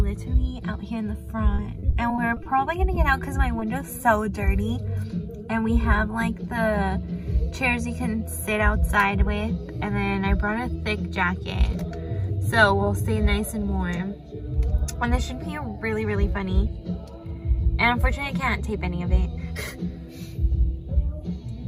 literally out here in the front and we're probably gonna get out because my window's so dirty and we have like the chairs you can sit outside with. And then I brought a thick jacket. So we'll stay nice and warm. And this should be really, really funny. And unfortunately, I can't tape any of it.